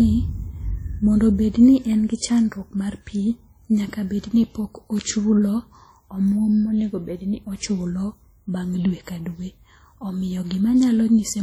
ni mondo obed ni en gi chandruok mar pi nyaka bed ni pok ochulo omuom monego bed ni ochulo bang' dwe ka dwe. Omiyo gimanyalo nyise